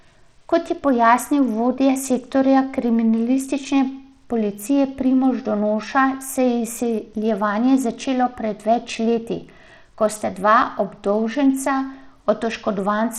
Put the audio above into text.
Kot je pojasnil vodja sektorja kriminalistične policije Primož Donoša se je izsiljevanje začelo pred več leti, ko sta dva obdolženca od oškodovanca